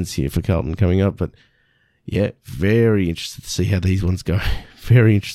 here for Carlton coming up, but yeah, very interested to see how these ones go. very